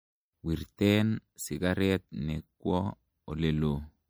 Wirten sikaret no kwo olelo.